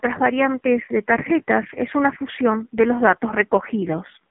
otras variantes de tarjetas es una fusión de los datos recogidos.